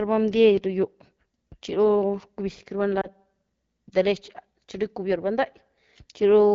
xga-raba ndyei ru’ gyw´h txi ru rcu-biequy raba ni lad derech, txi ru gicu-byw raba ni do’gy, txi ru